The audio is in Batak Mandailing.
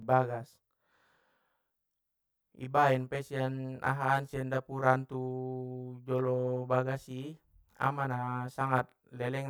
i bagas i baen pe sian aha sian dapuran tu jolo bagas i, ama na sangat leleng